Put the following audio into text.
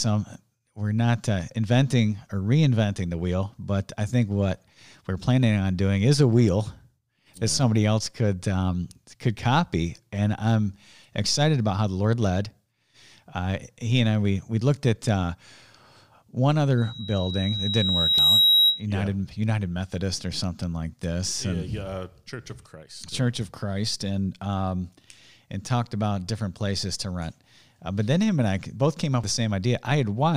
some we're not uh, inventing or reinventing the wheel, but I think what we're planning on doing is a wheel yeah. that somebody else could um, could copy. And I'm excited about how the Lord led. Uh, he and I we we looked at uh, one other building that didn't work out. United yeah. United Methodist or something like this. Yeah, uh, Church of Christ. Church of Christ, and um, and talked about different places to rent. Uh, but then him and I both came up same idea. I had